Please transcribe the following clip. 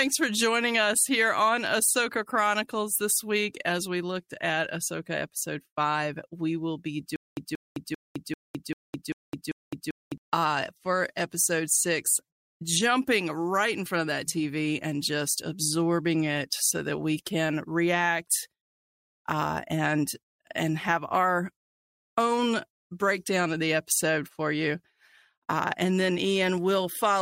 thanks for joining us here on Ahsoka Chronicles this week. As we looked at Ahsoka episode five, we will be doing uh, for episode six, jumping right in front of that TV and just absorbing it so that we can react uh, and and have our own breakdown of the episode for you. Uh, and then Ian will follow